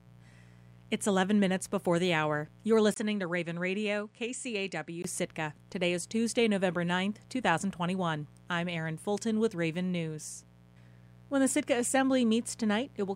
It's 11 minutes before the hour. You're listening to Raven Radio, KCAW Sitka. Today is Tuesday, November 9th, 2021. I'm Erin Fulton with Raven News. When the Sitka Assembly meets tonight, it will